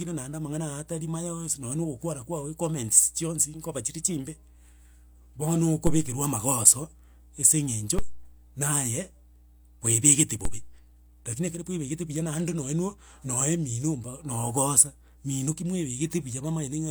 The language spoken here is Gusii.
naende amang'ana ago atari maya, yonsi nonye na ogokwana kwago ikomentsi chionsi nkoba chire chimbe, bono okobekerwa amagoso ase eng'encho naye kwaebegete bobe. Rakini ekero kwebegete buya naende nonye no nonye mino mba na ogosa, mino ki mwebegete buya bamaete